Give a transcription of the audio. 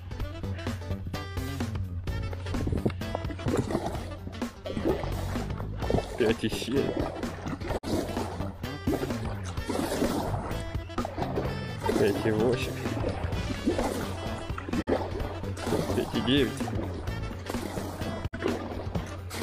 5 и 7. Пять и восемь. Пять и девять.